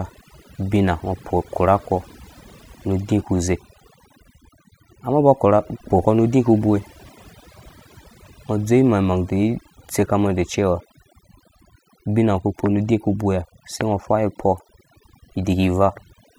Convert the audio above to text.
ubina ungo ukpo ukurhak pɔ nu udĩ uku zee amma ungo uba ukpo ukpɔ nu udĩ uku bewe udzowe imang-mang udeyiwe itsikam ngo decewa, ubina ungo uku ukpo nu udi uku bewe ha, sai ungo ufai ukpɔ idiki ivaa